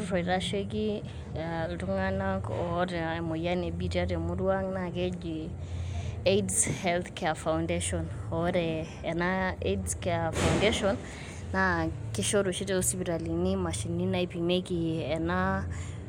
oitasheki iltung'anak aa oota emoyian lebiitia temurua ang' naa keji Aids health care foundation oore ena Aids Health care foundation naa keishoru oshi too sipitalini mashinini naipimieki